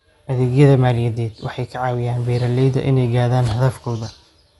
Adeegyada maaliyadeed waxay ka caawiyaan beeralayda inay gaadhaan hadafkooda.